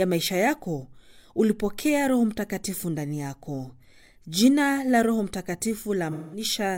ya maisha yako, ulipokea Roho Mtakatifu ndani yako. Jina la Roho Mtakatifu la maanisha